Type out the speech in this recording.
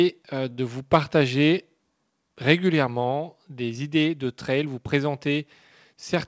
euh, de vous partager régulièrement des idées de trail, vous présenter certaines